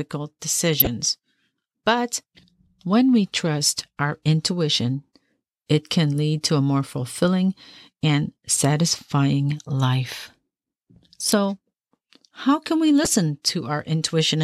difficult decisions. But when we trust our intuition, it can lead to a more fulfilling and satisfying life. So, how can we listen to our intuition